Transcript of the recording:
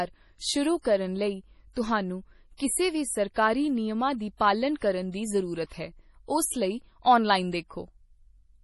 ਸ਼ੁਰੂ ਕਰਨ ਲਈ ਤੁਹਾਨੂੰ ਕਿਸੇ ਵੀ ਸਰਕਾਰੀ ਨਿਯਮਾਂ ਦੀ ਪਾਲਣਾ ਕਰਨ ਦੀ ਜ਼ਰੂਰਤ ਹੈ, ਉਸ ਲਈ ਔਨਲਾਈਨ ਦੇਖੋ।